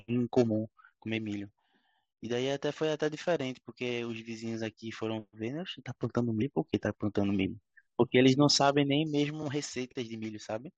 comum comer milho. E daí até foi até diferente, porque os vizinhos aqui foram vendo, oxe, tá plantando milho, por que tá plantando milho? Porque eles não sabem nem mesmo receitas de milho, sabe?